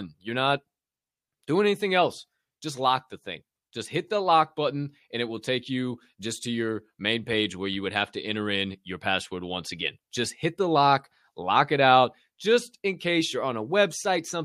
you're not doing anything else. Just lock the thing. Just hit the lock button and it will take you just to your main page where you would have to enter in your password once again. Just hit the lock, lock it out, just in case you're on a website, something